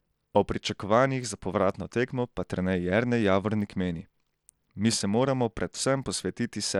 O pričakovanjih za povratno tekmo pa trener Jernej Javornik meni: "Mi se moramo predvsem posvetiti